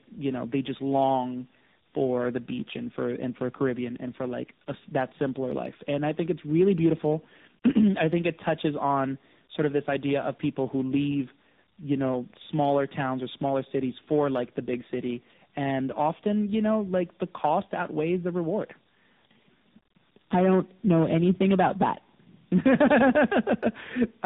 you know they just long for the beach and for and for Caribbean and for like a, that simpler life. And I think it's really beautiful. I think it touches on sort of this idea of people who leave, you know, smaller towns or smaller cities for like the big city, and often you know like the cost outweighs the reward. I don't know anything about that.